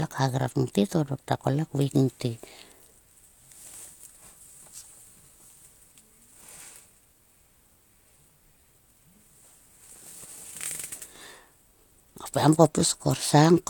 grap ngte to dokta kole kveik ngte. Ko pekam ko pis korsang